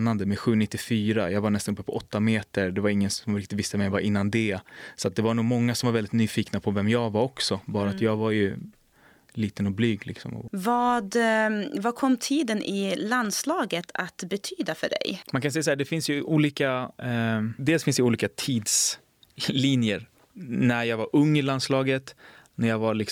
med 7,94. Jag var nästan uppe på 8 meter. Det var ingen som riktigt visste vem jag var innan det. Så det var nog många som var väldigt nyfikna på vem jag var också. Bara mm. att jag var ju liten och blyg. Liksom. Vad, ehm, vad kom tiden i landslaget att betyda för dig? Man kan säga så här, det finns ju olika, eh, dels finns det olika tidslinjer. När jag var ung i landslaget när jag var